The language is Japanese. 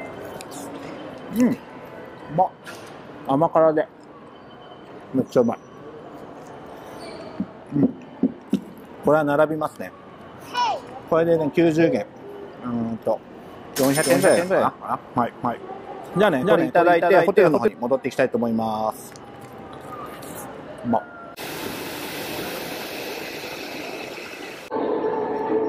うんうま甘辛でめっちゃうまいうんこれは並びますねこれでね90元うんと400円ぐらいなのかなはいじゃあねこれいただいてホテルの方に戻っていきたいと思いますうまっ